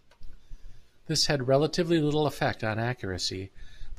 This had relatively little effect on accuracy, but